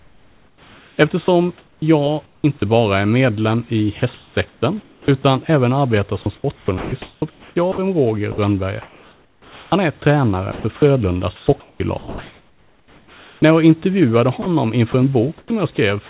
Eftersom jag inte bara är medlem i hästsekten, utan även arbetar som sportjournalist, så vet jag vem Roger Rönnberg är. Han är tränare för Frölundas hockeylag. När jag intervjuade honom inför en bok som jag skrev för